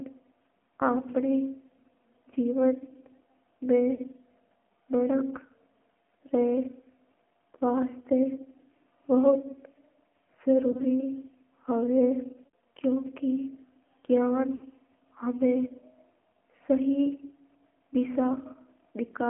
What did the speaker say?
मिला गयान मनक वास्ता बौत काम आवा। क्यूँ के गयान उ मनक ना शि देसा मा जाव नो